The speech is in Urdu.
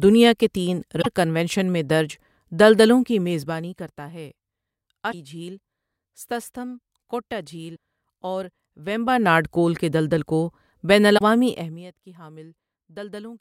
دنیا کے تین کنونشن میں درج دلدلوں کی میزبانی کرتا ہے جھیل، سستھم کوٹّا جھیل، اور ویمباناڈ کول کے دلدل کو بین الاقوامی اہمیت کی حامل دلدلوں